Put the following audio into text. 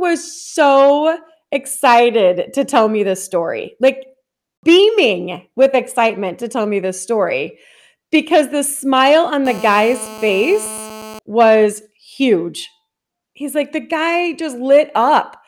was so excited to tell me this story, like beaming with excitement to tell me this story, because the smile on the guy's face was huge. He's like, the guy just lit up